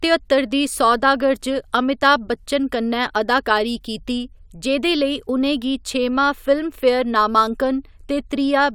तेअत्तर दी सौदागर च अमिताभ बच्चन कन्नै अदाकारी कीती, जेह्‌दे लेई उ'नें गी छेमां फिल्मफेयर नामांकन ते त्रिया